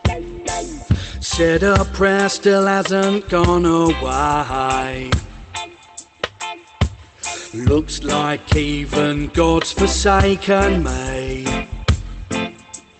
Said a prayer still hasn't gone away. Looks like even God's forsaken me.